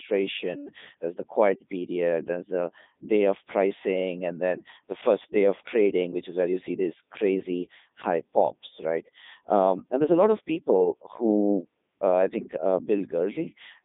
registration, there's the quiet period, there's the day of pricing, and then the first day of trading, which is where you see these crazy high pops, right? Um, and there's a lot of people who, uh, I think uh, Bill Gurley,